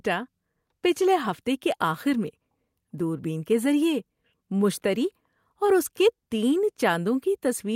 بیٹا پچھلے ہفتے کے آخر میں دوربین کے ذریعے مشتری اور اس کے تین چاندوں کی تصویر